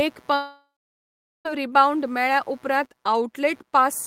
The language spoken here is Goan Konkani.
एका रिबाउंड मेळ्ळ्या उपरांत आउटलेट पास